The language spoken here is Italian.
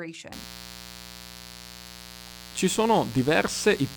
vibration. Ci sono diverse